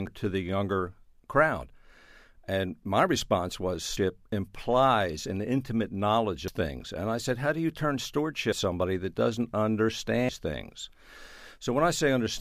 to the younger crowd. And my response was stewardship implies an intimate knowledge things. And I said, How do you turn stewardship somebody that doesn't understand these things? So when I say understand